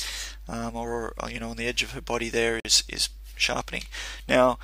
um, or you know on the edge of her body there is is sharpening now